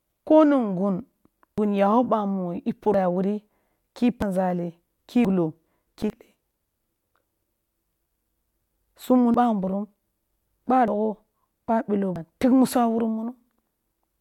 ko ni ngun yawo bamu i puri a wani, ki nzali, ki gulo ki tele sun mun bamburum ba logho, b abilo tigh muso a wuri wuno